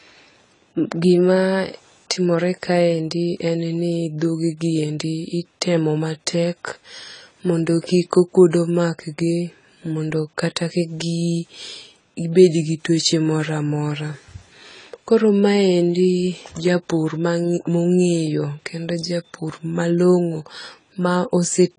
Gima timore kaendi en ni dhogegi endi itemo matek mondo kik okuodo mak gi mondo kata kik gibed gi tuoche moro amora. Koro maendi japur mong'eyo kendo japur malong'o ma